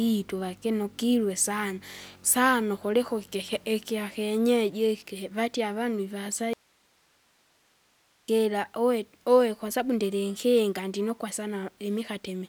igiitu vakinukirwe sana, sana ukuliko ikeheke ikyakyenyeji iki vatie avanu ivasaiji KIra uwe uwe kwasabu ndilinkingandinokwa sana, imikate imi-